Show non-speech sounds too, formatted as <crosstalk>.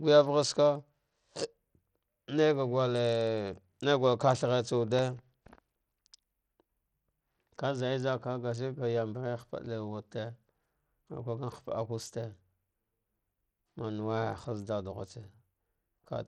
vaga metse, <hesitation> mamemanɗ vaga hakare haka haka kamanɗ kada manah a jantse janghse jangtse mane mane ah hheda amand a hide mand fu auk ladi zeze sauɗa ngathra tsa gomnit veksaneva kamɗe juwan kasuwa azna naiga alla cifins tsaja nahna ga yayahmanɗa na mana zadharzaɗa lauwa to zaɗa harmanda bendir ga nera uku memetse henu kada zandnh kamte da saghag